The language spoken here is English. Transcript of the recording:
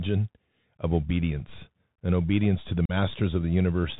of obedience, an obedience to the masters of the universe